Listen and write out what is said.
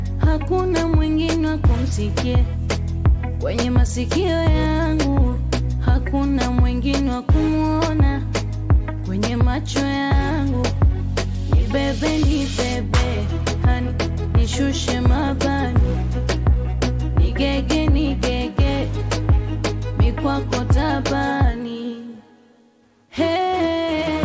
hakuna mwingine wa kwenye masikio yangu, hakuna mwingine wa kumwona kwenye macho yangu, nibebe nibebe, hani nishushe ma gege ni gege mikwako tabani hey,